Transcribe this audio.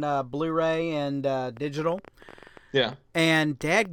uh, Blu ray and uh, digital. Yeah. And Dad